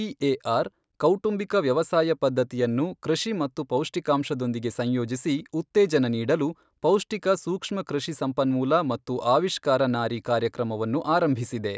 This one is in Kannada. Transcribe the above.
ಐಸಿಎಆರ್, ಕೌಟುಂಬಿಕ ವ್ಯವಸಾಯ ಪದ್ದತಿಯನ್ನು ಕೃಷಿ ಮತ್ತು ಪೌಷ್ಟಿಕಾಂಶದೊಂದಿಗೆ ಸಂಯೋಜಿಸಿ ಉತ್ತೇಜನ ನೀಡಲು ಪೌಷ್ಟಿಕ ಸೂಕ್ಷ್ಮ ಕೃಷಿ ಸಂಪನ್ಮೂಲ ಮತ್ತು ಆವಿಷ್ಕಾರ ನಾರಿ ಕಾರ್ಯಕ್ರಮವನ್ನು ಆರಂಭಿಸಿದೆ.